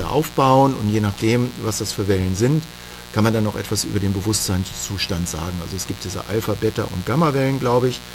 aufbauen und je nachdem, was das für Wellen sind, kann man dann auch etwas über den Bewusstseinszustand sagen. Also es gibt diese Alpha, Beta und Gamma-Wellen, glaube ich.